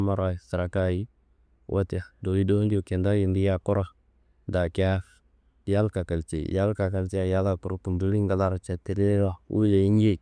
marawayid, kraka ayi? Wote dowuyi dowo ñe kintawu yindi yakuro dakia. Yal kakalcei, yal kakalcia, yalla kuru gunduli nglaro cotuliro wuliyi njeyi